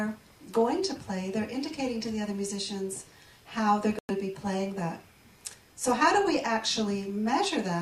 going to play. They're indicating to the other musicians how they're going to be playing that. So how do we actually measure that